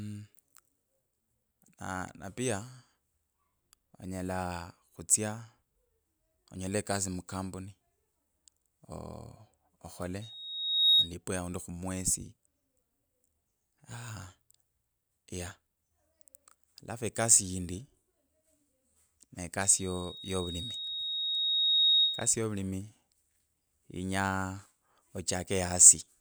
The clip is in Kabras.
aaaah, na pia, onyela kutsya onyole ekasi mukampuni ooo okhole alipwe aundi khumwesi aaah yeah alafu ekasi yindi ne kasi yo yo vulimi, kasi yo vilimi yonyaa ochake yasi